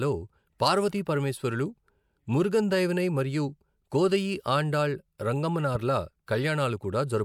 పార్వతి పరమేశ్వరులు, మురుగన్ దైవనై, మరియు కోదయి ఆండాళ్ రంగమన్నార్ల కళ్యాణాలు కూడా